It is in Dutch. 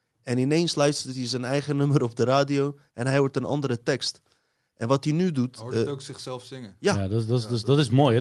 En ineens luistert hij zijn eigen nummer op de radio en hij hoort een andere tekst. En wat hij nu doet. Hoort het eh, ook zichzelf zingen. Ja, ja, dat, dat, is dat, is mooi, hè?